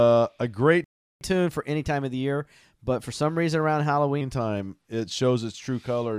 uh, a great tune for any time of the year, but for some reason around Halloween time, it shows its true colors.